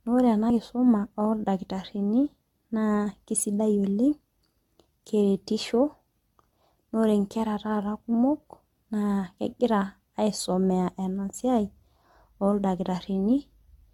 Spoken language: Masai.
Naa ore ena kisuma oo ildakitarini naa keisidai oleng' keretisho naa ore inkera taata kumok naa. Kegira aisomea ena siai oo ildakitarini